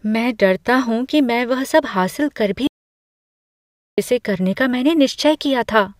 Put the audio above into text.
मैं डरता हूँ कि मैं वह सब हासिल कर भी जिसे करने का मैंने निश्चय किया था।